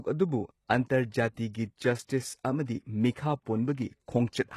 ꯑꯗꯨꯕꯨ ꯑꯟꯇꯔꯖꯥꯇꯤꯒꯤ ꯖꯁꯇꯤꯁ ꯑꯃꯗꯤ ꯃꯤꯈꯥ ꯄꯣꯟꯕꯒꯤ ꯈꯣꯡꯆꯠ